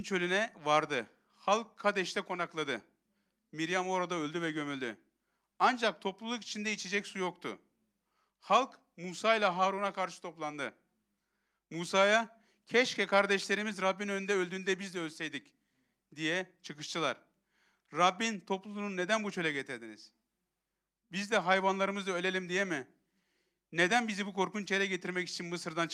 çölüne vardı. Halk Kadeş'te konakladı. Miriam orada öldü ve gömüldü. Ancak topluluk içinde içecek su yoktu. Halk Musa ile Harun'a karşı toplandı. Musa'ya keşke kardeşlerimiz Rabbin önünde öldüğünde biz de ölseydik diye çıkışçılar. Rabbin topluluğunu neden bu çöle getirdiniz? Biz de hayvanlarımızı ölelim diye mi? Neden bizi bu korkunç yere getirmek için Mısır'dan